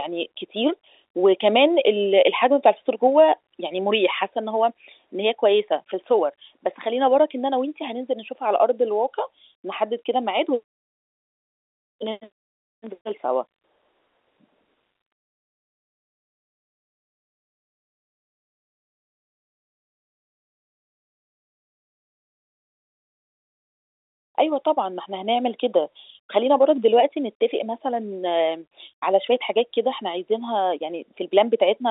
يعني كتير وكمان ال- الحجم بتاع الفصول جوه يعني مريح حاسه ان هو ان هي كويسه في الصور بس خلينا وراك ان انا وانتي هننزل نشوفها على ارض الواقع نحدد كده ميعاد وننزل سوا ايوه طبعا ما احنا هنعمل كده خلينا برك دلوقتي نتفق مثلا آه، على شويه حاجات كده احنا عايزينها يعني في البلان بتاعتنا